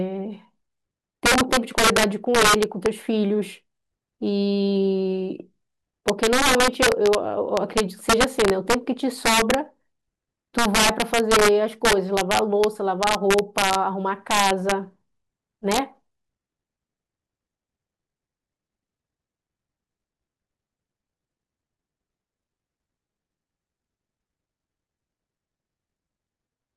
é, ter um tempo de qualidade com ele, com teus filhos. E porque normalmente eu, eu eu acredito que seja assim, né? O tempo que te sobra. Tu vai para fazer as coisas, lavar a louça, lavar a roupa, arrumar a casa, né?